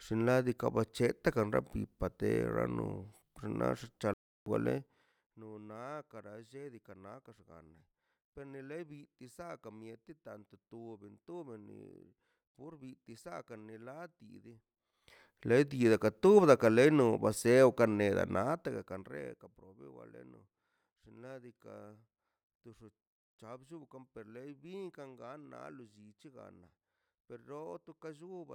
Xinḻa diikaꞌ bac̱he takan ra mju pate rrano xnaꞌ xta waḻe no naa kara lle diikaꞌ na kan xgaṉo perne ḻe bi tisaꞌ kan miete tanto to- tobu ḻe torbi tisaꞌ kane ḻaaati de ḻeidie katob daa kaleno baseo kanea naate kanrre ka pro bu rrua leno xnaꞌ diikaꞌ tu xu chap llu kamper ḻei bin kangana lo llich ganaꞌ per xo kato xu